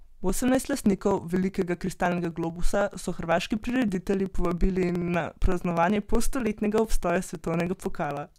Osemnajst lastnikov velikega kristalnega globusa so hrvaški prireditelji povabili na praznovanje polstoletnega obstoja svetovnega pokala.